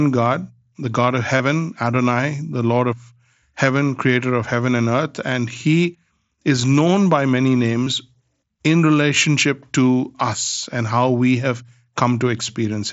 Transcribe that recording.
God, the God of heaven, Adonai, the Lord of heaven, creator of heaven and earth, and he is known by many names in relationship to us and how we have come to experience